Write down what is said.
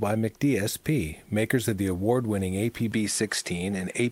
by McDSP, makers of the award winning APB 16 and APB